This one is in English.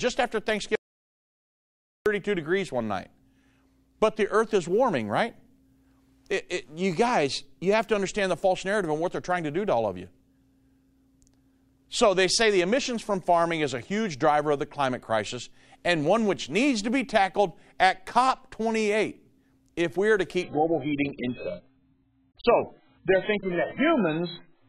just after Thanksgiving 32 degrees one night. But the earth is warming, right? It, it, you guys, you have to understand the false narrative and what they're trying to do to all of you. So they say the emissions from farming is a huge driver of the climate crisis and one which needs to be tackled at COP 28 if we are to keep global heating in check. So they're thinking that humans